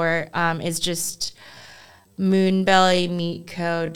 um, is just moonbellymeatco.com.